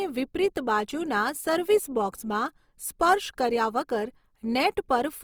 વિપરીત બાજુના સર્વિસ બોક્સમાં સ્પર્શ કર્યા વગર નેટ પર